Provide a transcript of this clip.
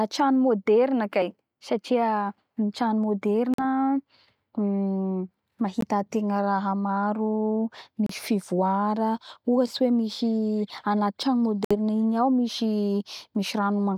tragno moderne kay satria ny tragno moderne uhm ahita tegna raha maro misy fivoara ohatsy hoe misy agnaty trano moderne igny ao misy misy rano